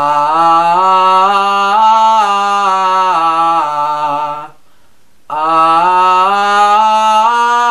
ah. ah, ah, ah.